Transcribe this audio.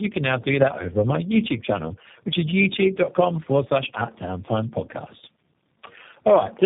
you can now do that over on my YouTube channel, which is youtube.com forward slash at downtime podcast. All right,